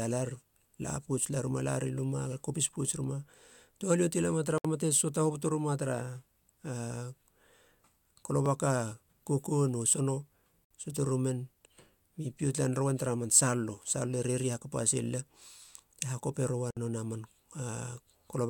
talar, lapouts talarima lari luma na kopis pouts rima, touhalio ti lama tara mate, söata hoboto rima tara a kalobaka kokou nu sono, söate rumen mi pio tala naroen tara man salolo, salolo e reri hakapa hase lila te hakope roua nonei a man kalobaka